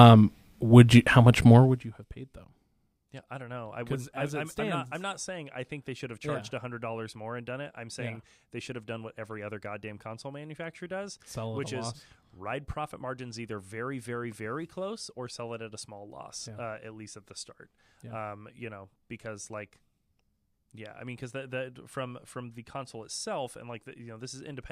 um, would you? How much more would you have paid though? Yeah, I don't know. I was as I'm, it stands, I'm not, I'm, not, saying I think they should have charged yeah. $100 more and done it. I'm saying yeah. they should have done what every other goddamn console manufacturer does, sell which is loss. ride profit margins either very, very, very close or sell it at a small loss, yeah. uh, at least at the start. Um, you know, because like yeah, I mean, because that, that from from the console itself, and like the, you know, this is independent